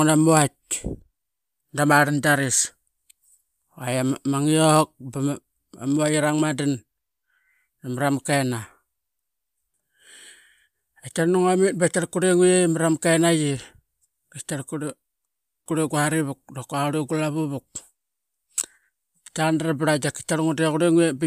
maviet dama rangaris quai ama ngiok bama. Vuit irang madan namarama kenna. Kaitaqar nani ngua mit baqutequai marama kenayi kuri guari vvuk dap qua quri gulavu vuk